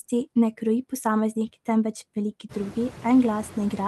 ne kroji posameznik, temveč veliki drugi, en glas ne igra